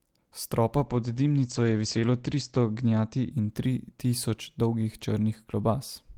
S stropa pod dimnico je viselo tristo gnjati in tri tisoč dolgih črnih klobas.